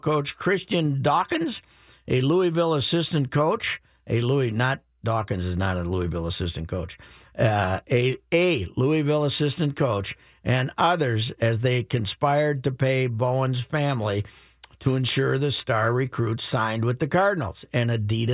coach Christian Dawkins, a Louisville assistant coach, a Louis not Dawkins is not a Louisville assistant coach, uh, a a Louisville assistant coach, and others as they conspired to pay Bowen's family to ensure the star recruit signed with the Cardinals, an Adidas